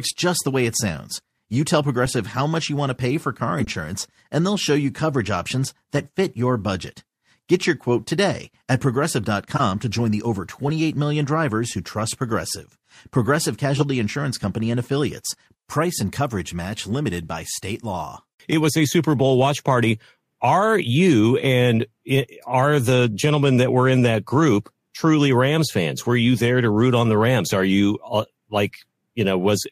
just the way it sounds. You tell Progressive how much you want to pay for car insurance, and they'll show you coverage options that fit your budget. Get your quote today at progressive.com to join the over 28 million drivers who trust Progressive. Progressive Casualty Insurance Company and Affiliates. Price and coverage match limited by state law. It was a Super Bowl watch party. Are you and are the gentlemen that were in that group truly Rams fans? Were you there to root on the Rams? Are you uh, like you know, was